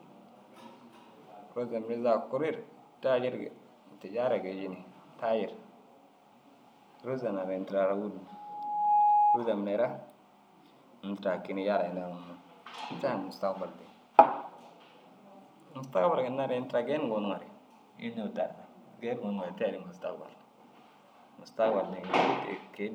Rôza mire zaga kuri ru taajir tijaara geeji ni taajir rôza hunaa ini tira raa wûr rôza mire raa ini tira haki ni yala ina unnu mustagbal di. Mustagbal ginna re ini tira geenim goniŋare geenum gonuŋore te ini mustagbal. Mustagbl ini te kee